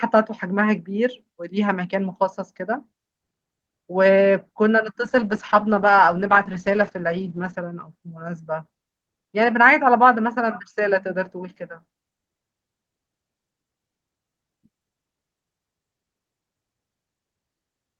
بتاعته حجمها كبير وليها مكان مخصص كده وكنا نتصل باصحابنا بقى او نبعت رساله في العيد مثلا او في مناسبه يعني بنعيد على بعض مثلا برساله تقدر تقول كده